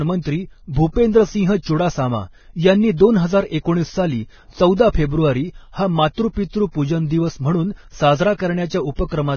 मंत्री भूपेंद्रसिंह चुडासामा यांनी दोन हजार एकोणीस साली, चौदा फेब्रुवारी हा मातृपितृ पूजन दिवस म्हणून साजरा करण्याच्या उपक्रमाचे